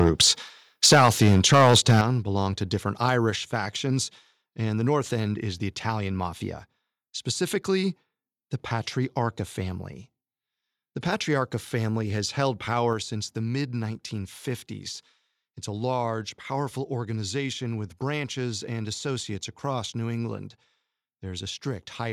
groups. Southie and Charlestown belong to different Irish factions, and the North End is the Italian mafia, specifically the Patriarca family. The Patriarca family has held power since the mid 1950s. It's a large, powerful organization with branches and associates across New England. There's a strict